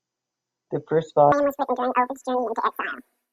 The first volume was written during Ovid's journey into exile.